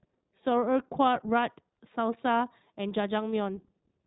Sauerkraut Salsa and Jajangmyeon